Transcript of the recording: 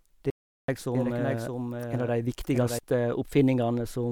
Det jeg som en av de viktigste oppfinnelsene som